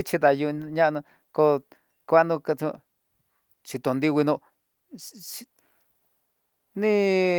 nguixhi daño ñana koo kuano kachó, xhiton dinguinó xi- xi ni